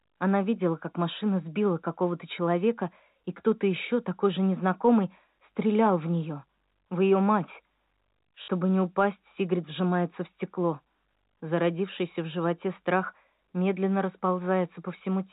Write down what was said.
Она видела, как машина сбила какого-то человека, и кто-то еще, такой же незнакомый, стрелял в нее, в ее мать. Чтобы не упасть, Сигрид вжимается в стекло. Зародившийся в животе страх медленно расползается по всему